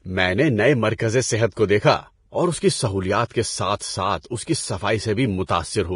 ‏میں نے نئے مرکزِ صحت کو دیکھا اور اس کی سہولیات کے ساتھ ساتھ اس کی صفائی سے بھی متاثر ہوا‏۔